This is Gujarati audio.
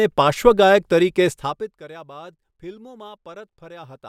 પાર્શ્વગાયક તરીકે સ્થાપિત કર્યા બાદ ફિલ્મોમાં પરત ફર્યા હતા.